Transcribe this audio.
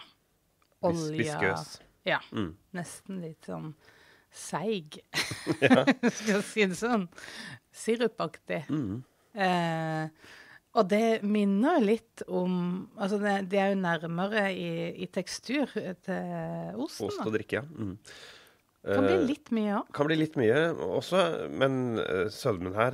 olje Viskøs. Ja. Mm. Nesten litt sånn seig, ja. skal si det sånn. Sirupaktig. Mm. Eh, og det minner litt om Altså, det, det er jo nærmere i, i tekstur til osten. Ost og drikke, ja. Mm. Kan bli eh, litt mye òg. Kan bli litt mye også, men eh, sødmen her